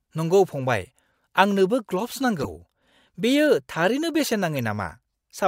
नंगौ फंबाय, आंनोबो ग्ल'ब्स नांगौ। बेयो थारैनो बेसेन नाङै नामा?